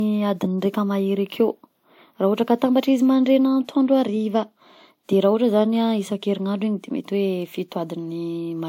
adiny raika mahery akeo raha ohatra ka atambatra izy mandraigna antoandro hariva de raha ohatra zany a isan-kerinandro igny de fito adiny